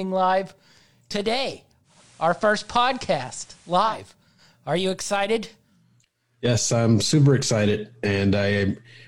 live today, our first podcast live. Are you excited? Yes, I'm super excited, and I am